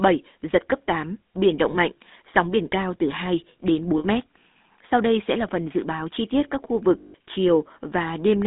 7, giật cấp 8, biển động mạnh, sóng biển cao từ 2 đến 4 mét. Sau đây sẽ là phần dự báo chi tiết các khu vực chiều và đêm